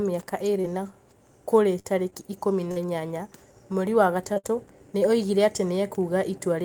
mĩaka ĩĩrĩ na kũrĩ tarĩki ikumi na inyanya mweri wa gatatũ nĩ oigire atĩ nĩ ekuga itua